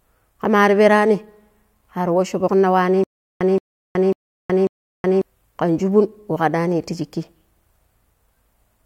kamar pera ni kar washoofoƙna wanim kan shuɓom wa kadani ti shiki